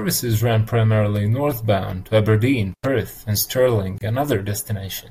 Services ran primarily northbound, to Aberdeen, Perth and Stirling and other destinations.